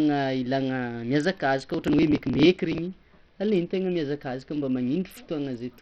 ilagna miazakazaka ohatry hoe mekimeky regny alentegna miazakazaka mba manindry fotoagna ze